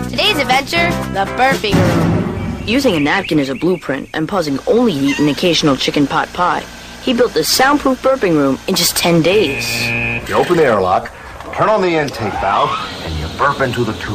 Today's adventure, The Burping Room. Using a napkin as a blueprint and pausing only to eat an occasional chicken pot pie, he built the soundproof burping room in just 10 days. You open the airlock, turn on the intake valve, and you burp into the tube.